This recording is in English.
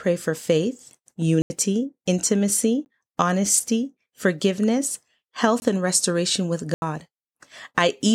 pray for faith, unity, intimacy, honesty, forgiveness, health, and restoration with God. I